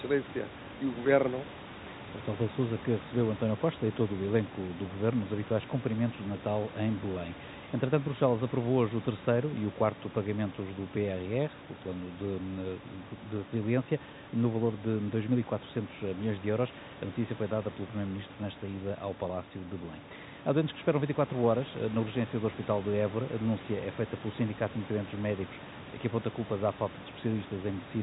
Excelência e o Governo Marcelo Rebelo Souza, que recebeu António Costa e todo o elenco do governo nos habituais cumprimentos de Natal em Belém. Entretanto, Bruxelas aprovou hoje o terceiro e o quarto pagamentos do PRR, o Plano de, de Resiliência, no valor de 2.400 milhões de euros. A notícia foi dada pelo Primeiro-Ministro nesta ida ao Palácio de Belém. Há doentes que esperam 24 horas eh, na urgência do Hospital de Évora. A denúncia é feita pelo Sindicato Independente dos Médicos, eh, que aponta culpas à falta de especialistas em medicina